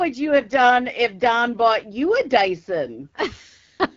would you have done if Don bought you a Dyson?